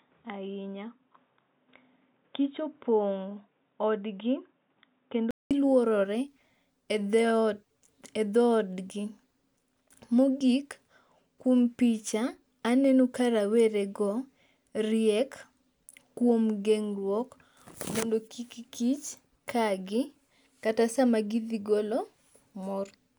ahinya. Kich opong' odgi kendo giluorore e dho od gi. Mogik, kuom picha aneno ka rawere go riek kuom geng'ruok mondo kik kich ka gi kata sama gidhi golo mor kich.